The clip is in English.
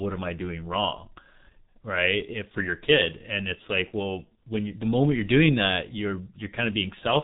what am I doing wrong, right? If, for your kid, and it's like, well, when you, the moment you're doing that, you're you're kind of being selfish.